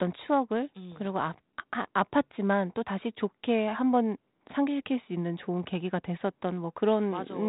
추억을 음. 그리고 아, 아, 아팠지만 또 다시 좋게 한번 상기시킬 수 있는 좋은 계기가 됐었던 뭐 그런 맞아.